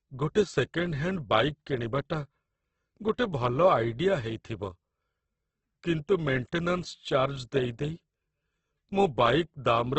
ଗୋଟେ second hand bike କିଣିବାଟା ଗୋଟେ ଭଲ ଆଇଡିଆ ହେଇଥିବ କିନ୍ତୁ ମେଣ୍ଟେନାନ୍ସ ଚାର୍ଜ ଦେଇ ଦେଇ ମୁଁ ବାଇକ୍‌ ଦାମ୍‌ର